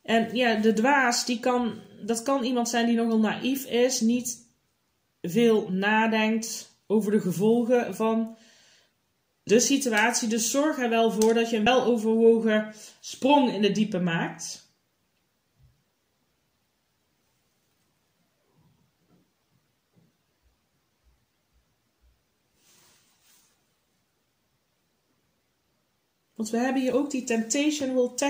En ja, de dwaas, die kan, dat kan iemand zijn die nogal naïef is, niet veel nadenkt over de gevolgen van de situatie. Dus zorg er wel voor dat je een weloverwogen sprong in de diepe maakt. Want we hebben hier ook die temptation will